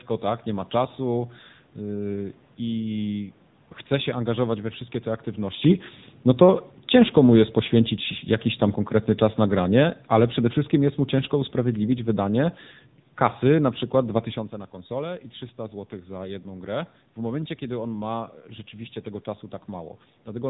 tak, nie ma czasu yy, i chce się angażować we wszystkie te aktywności, no to ciężko mu jest poświęcić jakiś tam konkretny czas na granie, ale przede wszystkim jest mu ciężko usprawiedliwić wydanie kasy, na przykład 2000 na konsolę i 300 zł za jedną grę, w momencie, kiedy on ma rzeczywiście tego czasu tak mało. Dlatego